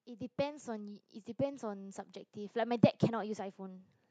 it depends on it depends on subjective like my dad cannot use iPhone like